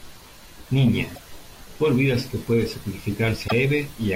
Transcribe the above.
niña, tú olvidas que puede sacrificarse Hebe y a